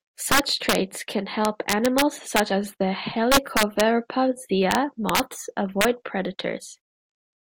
Such traits can help animals such as the "Helicoverpa zea" moths avoid predators.